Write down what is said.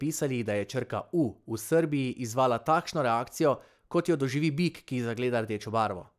zapisali, da je črka U v Srbiji izzvala takšno reakcijo, kot jo doživi bik, ki zagleda rdečo barvo.